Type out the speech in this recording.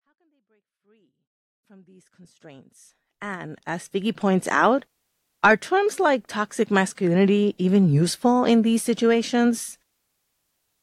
How can they break free from these constraints? And as Figgy points out, are terms like toxic masculinity even useful in these situations?